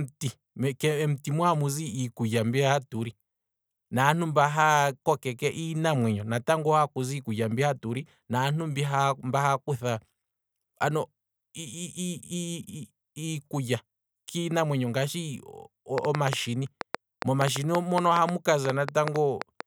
em'ti, em'ti mwiya hamu zi iikulya mbiya hatuli, naantu mba haya kokeke iinamwenyo natango hakuzi iikulya mbi hatu li, naantu mba- mba haa kutha, iikulya kiinamwenyo ngaashi omashini, momashini mono ohamu kaza natngo